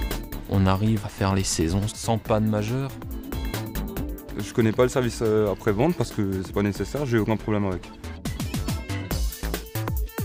On arrive à faire les saisons sans panne majeure. Je connais pas le service euh, après-vente parce que c'est pas nécessaire, j'ai aucun problème avec.